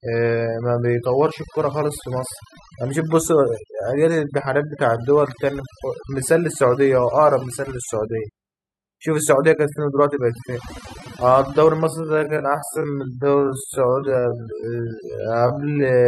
آه، ما بيطورش الكرة خالص في مصر يعني شوف بص عيال الانتحارات بتاع الدول التانية مثال للسعودية أو أقرب مثال للسعودية شوف السعودية كانت فين ودلوقتي بقت فين اه الدوري المصري ده كان أحسن من الدوري السعودي قبل قبل